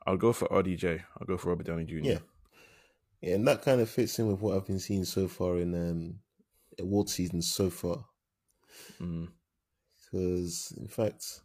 I'll go for RDJ. I'll go for Robert Downey Jr. Yeah. Yeah, and that kind of fits in with what I've been seeing so far in um, award season so far. Because, hmm. mm. in fact,